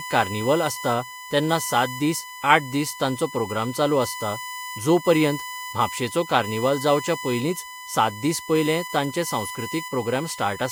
Carnival आसतां तेन्ना सात दीस आठ दीस तांचो प्रोग्राम चालू आसता जो पर्यंत म्हापशेचो कार्निवल जावच्या पयलींच सात दीस पयलें तांचे सांकृतिक प्रोग्राम स्टार्ट आसता.